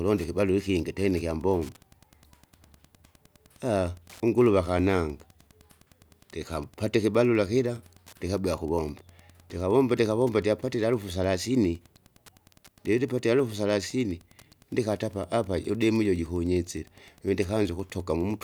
ukulonda ikibarura ikingi tema ikyambombo, unguluwe akanange, ndikampata ikibarura kila ndikabia kuvomba ndikavomba ndikavomba ndyapatie alufu salasini. Ndindipatie alufu salasini ndikati apa apa judemu ijo jikunyinsila, windikanza ukutuka mumutuka,